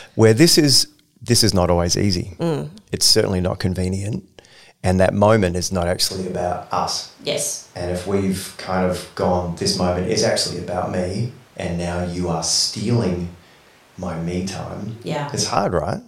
where this is this is not always easy. Mm. It's certainly not convenient, and that moment is not actually about us. Yes. And if we've kind of gone, this moment is actually about me, and now you are stealing my me time. Yeah. It's hard, right?